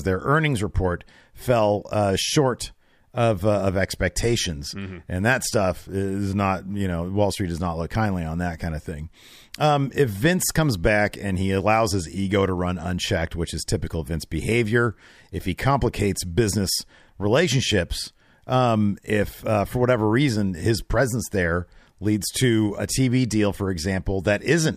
their earnings report fell uh, short of uh, of expectations, mm-hmm. and that stuff is not you know Wall Street does not look kindly on that kind of thing. Um, if Vince comes back and he allows his ego to run unchecked, which is typical Vince behavior, if he complicates business relationships, um, if uh, for whatever reason his presence there leads to a TV deal, for example, that isn't